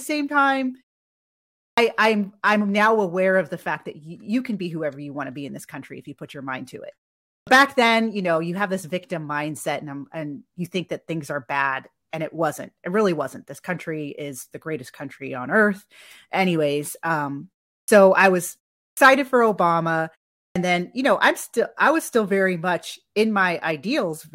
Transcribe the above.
same time, I, I'm I'm now aware of the fact that y- you can be whoever you want to be in this country if you put your mind to it. But back then, you know, you have this victim mindset, and and you think that things are bad, and it wasn't. It really wasn't. This country is the greatest country on earth. Anyways, um, so I was excited for Obama and then you know i'm still i was still very much in my ideals